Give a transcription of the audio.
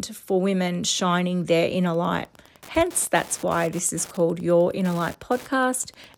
for women shining their inner light. Hence, that's why this is called Your Inner Light Podcast